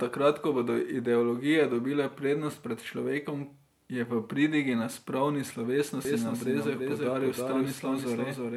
takrat, ko bodo ideologije dobile prednost pred človekom, je v pridigi na spravni slovesnosti na Brezjah poudaril Stanislav Zore.